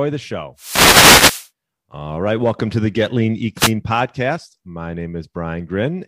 the show. All right, welcome to the Get Lean E Clean podcast. My name is Brian Grin,